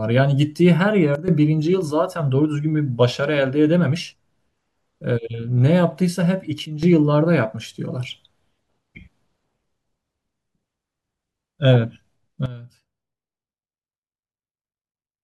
Yani gittiği her yerde birinci yıl zaten doğru düzgün bir başarı elde edememiş. Ee, ne yaptıysa hep ikinci yıllarda yapmış diyorlar. Evet. Evet.